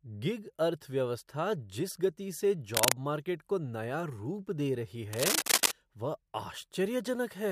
Gig अर्थव्यवस्था जिस गति से जॉब मार्केट को नया रूप दे रही है, वह आश्चर्यजनक है।